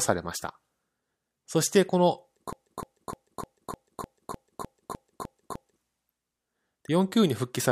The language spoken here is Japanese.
されました。そしてこの94級に復帰さ